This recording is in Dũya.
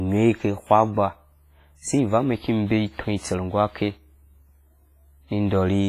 ngge ugba sei iveng mɛn ki bee bitser nggu ake mɛn dɔrhi